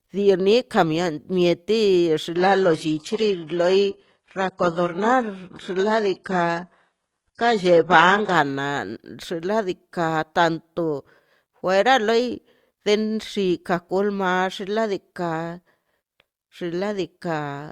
dirnikan mieti xla lo llichiri loi rrako adornar xladika kalle mbambala an xinladika tanto fuera loi ben xinka gol max xinladika xinladika